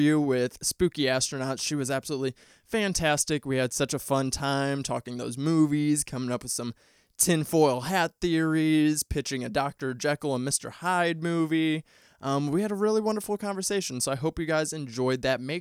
with Spooky Astronaut. She was absolutely fantastic. We had such a fun time talking those movies, coming up with some tinfoil hat theories, pitching a Dr. Jekyll and Mr. Hyde movie. Um, we had a really wonderful conversation, so I hope you guys enjoyed that. Make